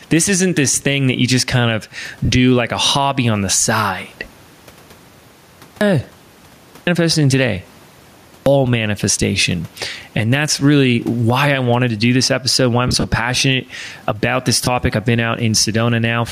this isn't this thing that you just kind of do like a hobby on the side yeah manifesting today all manifestation and that's really why i wanted to do this episode why i'm so passionate about this topic i've been out in sedona now for